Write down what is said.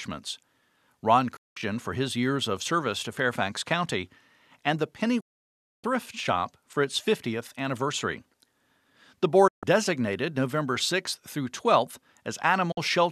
Ron Christian for his years of service to Fairfax County, and the Pennywise Thrift Shop for its 50th anniversary. The board designated November 6th through 12th as Animal Shelter